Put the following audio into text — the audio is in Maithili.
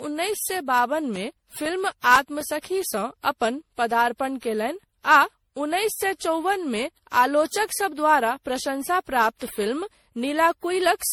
उन्नैस सए बावनमे फिल्म आत्मसखीसँ अपन पदार्पण कयलनि आ उन्नैस सए चौबन मे आलोचकसब द्वारा प्रशंसा प्राप्त फिल्म नीलाकुयिलक